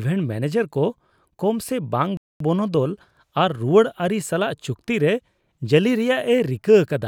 event manager ᱠᱚ ᱠᱚᱢ ᱥᱮ ᱵᱟᱝ ᱵᱚᱱᱚᱫᱚᱞ ᱟᱨ ᱨᱩᱣᱟᱹᱲ ᱟᱹᱨᱤ ᱥᱟᱞᱟᱜ ᱪᱩᱠᱛᱤ ᱨᱮ ᱡᱟᱹᱞᱤ ᱨᱮᱭᱟᱜᱼᱮ ᱨᱤᱠᱟᱹ ᱟᱠᱟᱫᱟ